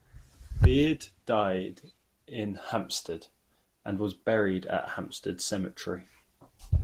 Beard died in Hampstead and was buried at Hampstead Cemetery.